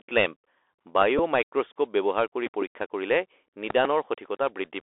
lamp (বায়’মাইক্ৰস্কোপ) ব্যৱহাৰ কৰি পৰীক্ষা কৰিলে নিদানৰ সঠিকতা বৃদ্ধি